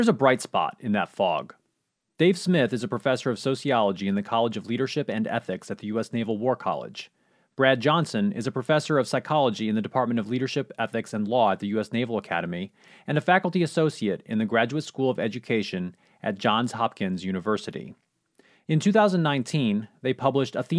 there's a bright spot in that fog. Dave Smith is a professor of sociology in the College of Leadership and Ethics at the U.S. Naval War College. Brad Johnson is a professor of psychology in the Department of Leadership, Ethics, and Law at the U.S. Naval Academy and a faculty associate in the Graduate School of Education at Johns Hopkins University. In 2019, they published Athena